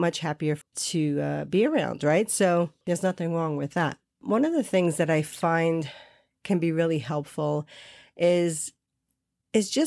much happier to uh, be around, right? So there's nothing wrong with that. One of the things that I find can be really helpful is it's just